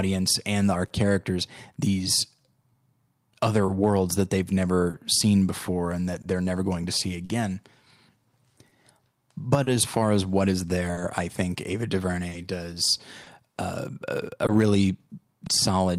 audience and our characters these other worlds that they've never seen before and that they're never going to see again. But as far as what is there, I think Ava DuVernay does uh, a really solid